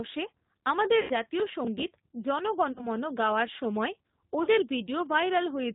দিবসে আমাদের জাতীয় সংগীত জণ গণ মন গাওয়ার সময় ওদের ভিডিও ভাইরাল